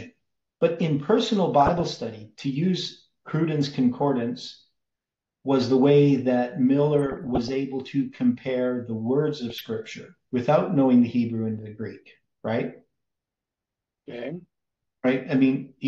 But in personal Bible study, to use Cruden's concordance was the way that Miller was able to compare the words of Scripture without knowing the Hebrew and the Greek, right? Okay. Right. I mean, he,